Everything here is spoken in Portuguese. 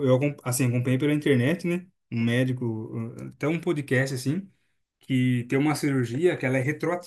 eu acom- assim, acompanhei pela internet, né? Um médico, uh, até um podcast, assim, que tem uma cirurgia que ela é retroativa,